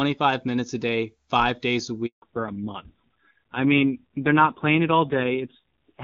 25 minutes a day, 5 days a week for a month. I mean, they're not playing it all day. It's